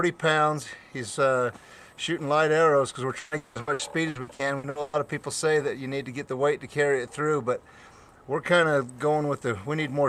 pounds. He's uh, shooting light arrows because we're trying to get as much speed as we can. We know a lot of people say that you need to get the weight to carry it through, but we're kind of going with the we need more